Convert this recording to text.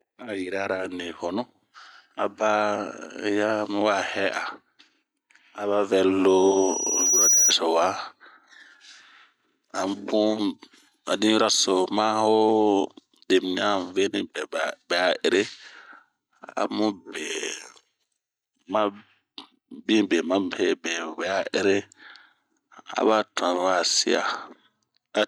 A yira ra ni honu, aba ya mi wa hɛ'a, aba vɛlo yuradɛso wa, abun din yuraso ma bemi a veni bɛ ba ere,a bin be ma he be bɛ'a ere. Aba tuan wa si'a a